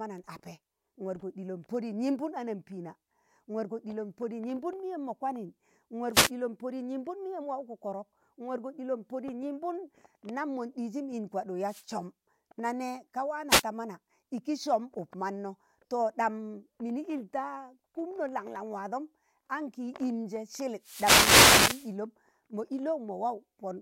mana ịn apẹ. nwargọ ɗịlọ n pọdị n yịmbụn ambẹẹna, nwargọ ɗịlọ n pọdị nyịmbụn mịyem mọ kwanịn n wargọ ɗịlo npọdị n yịmbụn mịyẹm wawgụ kọrọk wargọ ɗịlọ n pọdị n yịmbụm nam mon ɗịjịn ịn kwaaɗuk yak sum, na nẹẹ ka waana ta mana ịki sọm ụk manno to ɗam mịnị ịl ta kụmnụ lanlang wadọm ankị im je sịlịp ɗam mịnị ịldụm ịlọm, ma ịlọw mo wawu pọn